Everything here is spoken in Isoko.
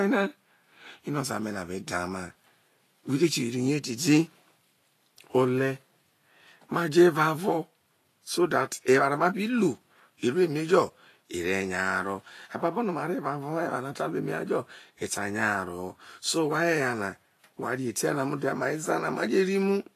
na we ra ju riya didi ole ma jo evao ove so that eware no̱ ma bi lu ere nya haro abebo no eware no